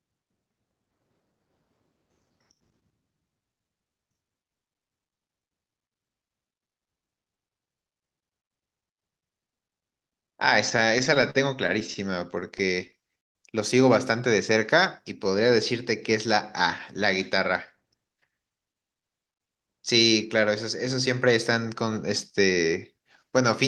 Ah, esa, esa la tengo clarísima porque lo sigo bastante de cerca y podría decirte que es la A, la guitarra. Sí, claro, esos, esos siempre están con este. Bueno,